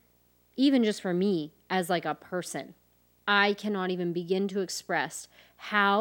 even just for me as like a person, I cannot even begin to express how